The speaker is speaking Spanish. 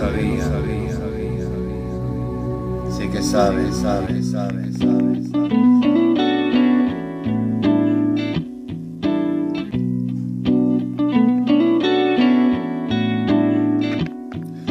Sí que sabe sabe, sabe, sabe.